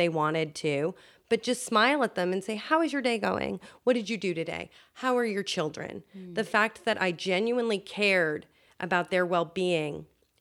they wanted to, but just smile at them and say, How is your day going? What did you do today? How are your children? Mm. The fact that I genuinely cared about their well being